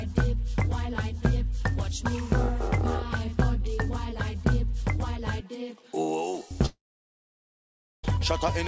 dip, while I dip. Watch me work my body while I dip, while I dip. Whoa. Shot her